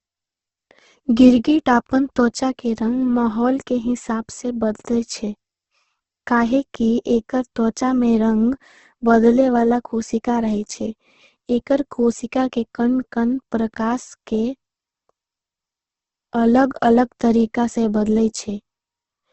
गिर्गित आपन तोचा के रङ्ग महौल के हिसाब से बदलेंचे। काहे कि एकर तोचा में रङ्ग बदलेवाला खोसिका रहेंचे। एकर खोसिका के कन-कन प्रकास के अलग अलग तरीका से बदलेंचे।